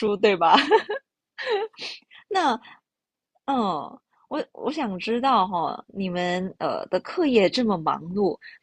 书，对吧？那嗯，我我想知道哈，你们呃的课业这么忙碌，